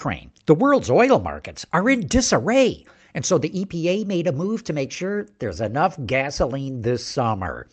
Ukraine, the world's oil markets are in disarray. And so the EPA made a move to make sure there's enough gasoline this summer.